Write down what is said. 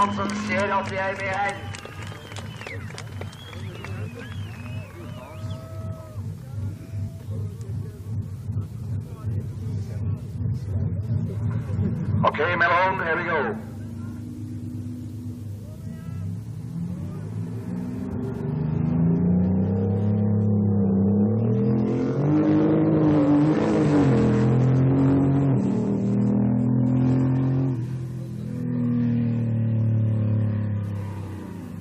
som ser att vi är med här. Okay, Malone, here we go.